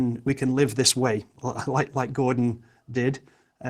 can, we can live this way, like, like Gordon did.